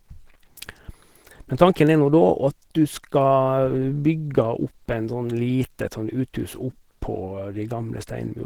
Men tanken er nå da at du skal bygge opp en sånn lite et sånt uthus oppå de gamle steinmurene.